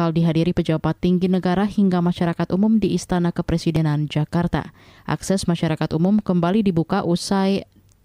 dihadiri pejabat tinggi negara hingga masyarakat umum di Istana Kepresidenan Jakarta. Akses masyarakat umum kembali dibuka usai